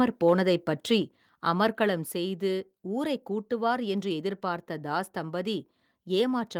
போனதை பற்றி அமர்க்களம் செய்து ஊரைக் கூட்டுவார் என்று எதிர்பார்த்த தாஸ் தம்பதி